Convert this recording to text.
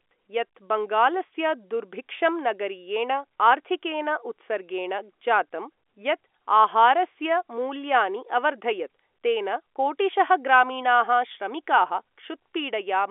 यत् बङ्गालस्य दुर्भिक्षं नगरीयेण आर्थिकेन उत्सर्गेण जातं, यत् आहारस्य मूल्यानि अवर्धयत्, तेन कोटिशः ग्रामीणाः श्रमिकाः क्षुत्पीडया